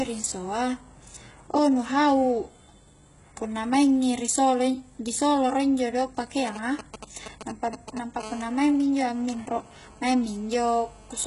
rinsoa ou nu hau' punna maingi risolo inj-disoloro injo do' pakeanga nampa punna maing mi injo amminro maing mi injo ku